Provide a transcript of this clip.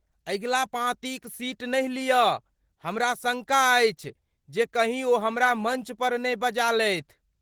अगिला पाँती क सीट नहि लियऽ। हमरा शङ्का अछि जे कहीं ओ हमरा मञ्च पर ने बजा लेथि ।